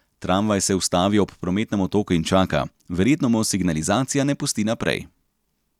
Tramvaj se ustavi ob prometnem otoku in čaka, verjetno mu signalizacija ne pusti naprej.